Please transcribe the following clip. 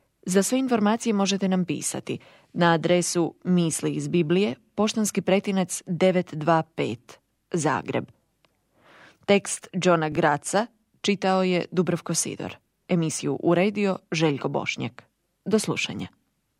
Za sve informacije možete nam pisati na adresu Misli iz Biblije, poštanski pretinac 925, Zagreb. Tekst Johna Graca čitao je Dubrovko Sidor. Emisiju uredio Željko Bošnjak. Do slušanja.